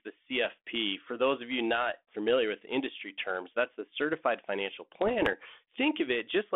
the CFP, for those of you not familiar with industry terms, that's the certified financial planner. Think of it just